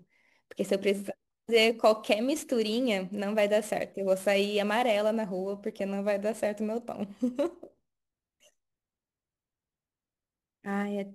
Porque se eu precisar fazer qualquer misturinha, não vai dar certo. Eu vou sair amarela na rua porque não vai dar certo o meu tom. Ai, é